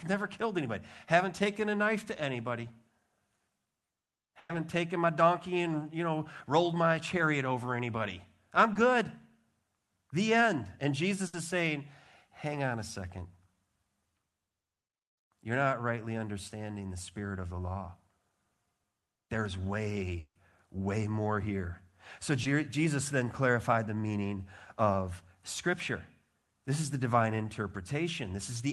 never killed anybody. Haven't taken a knife to anybody. Haven't taken my donkey and, you know, rolled my chariot over anybody. I'm good. The end. And Jesus is saying, hang on a second. You're not rightly understanding the spirit of the law. There's way way more here. So Jesus then clarified the meaning of Scripture. This is the divine interpretation. This is the